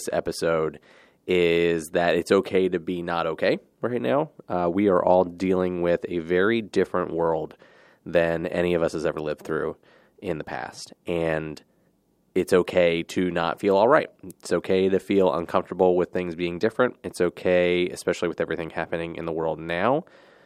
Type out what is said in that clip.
episode is that it's okay to be not okay right now. Uh, we are all dealing with a very different world than any of us has ever lived through in the past. And it's okay to not feel all right. It's okay to feel uncomfortable with things being different. It's okay, especially with everything happening in the world now,